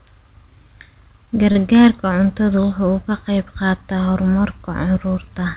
Gargaarka cuntadu waxa uu ka qayb qaataa horumarka carruurta.